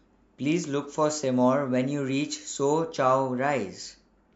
Please Look For Seymour when YOU REACH Soo Chow Rise